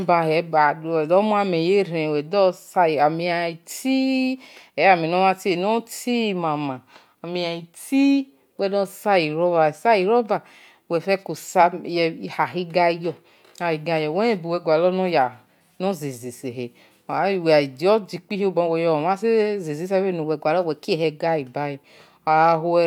tenhahe uwe gha muel mehe men ye-ren amen ga-ti e e eya-amen nomhan tee ogha tee uwi-dosa-yi robber, uwe gha sayi robber uwi feko avie-igayi yo uwi yo-obor khue-len re-ghe, uwelen ebo-yan ze-ze sehe uwe ghadi-kpihion obor nowe yo omhan zeze ge bhe nuwe gualor we-kie zi gayi balle ogha khue-re